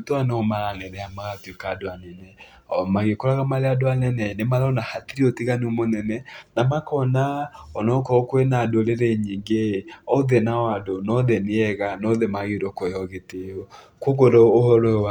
aya noa oo maraneneha magatuĩka andũ anene, o magĩkũraga marĩ andũ anene nĩmarona hatirĩ ũtiganu mũnene na makona ona akorwo kwĩna ndũrĩrĩ nyingĩ-ĩ, othe no andũ, othe nĩ ega na othe magĩrĩire kũheo gĩtĩo. Kũoguo ũhoro ũyũ wa